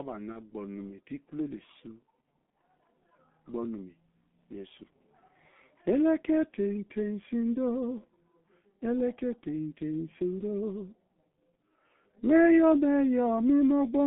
na gbori nume te iku lele su̠ gbari nume mi̠e su̠ eleke tein tein sīndo eleke tei̠n tei̠n si̠ndo meyo meyo amino gboma